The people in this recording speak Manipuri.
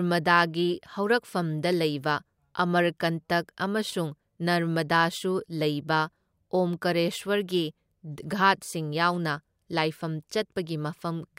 ꯅꯔꯃꯗꯥꯒꯤ ꯍꯧꯔꯛꯐꯝꯗ ꯂꯩꯕ ꯑꯃꯔꯀꯟꯇꯛ ꯑꯃꯁꯨꯡ ꯅꯔꯃꯗꯥꯁꯨ ꯂꯩꯕ, ꯑꯣꯝꯀꯔꯦꯁ꯭ꯋꯔꯒꯤ ꯘꯥꯠꯁꯤꯡ ꯌꯥꯎꯅ ꯂꯥꯏꯐꯝ ꯆꯠꯄꯒꯤ ꯃꯐꯝ